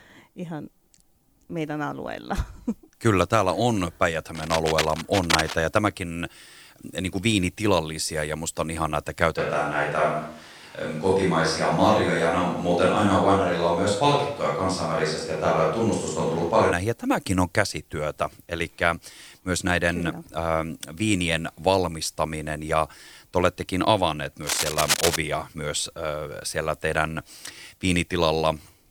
ihan meidän alueella. Kyllä, täällä on päijät alueella on näitä ja tämäkin eh, niin kuin viinitilallisia ja musta on ihanaa, että käytetään näitä kotimaisia marjoja. No muuten aina Winerilla on myös palkittua kansainvälisesti ja täällä jo tunnustusta on tullut paljon näihin. Ja tämäkin on käsityötä, eli myös näiden äh, viinien valmistaminen ja te olettekin avanneet myös siellä ovia myös äh, siellä teidän viinitilalla